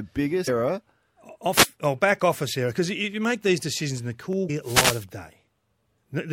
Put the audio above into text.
biggest error? off or oh, back office era. because you make these decisions in the cool, light of day. There's